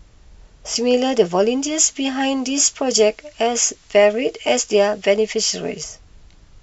similarly the volunteers behind this project as varied as their beneficiaries